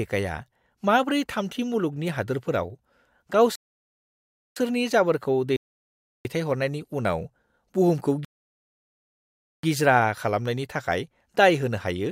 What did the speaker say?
आमेरिकाया माब्रै थामथि मुलुगनि हादोरफोराव गावसोरनि जाबोरखौ दैथायहरनायनि उनाव बुहुमखौ गिज्रा खालामनायनि थाखाय दाय होनो हायो!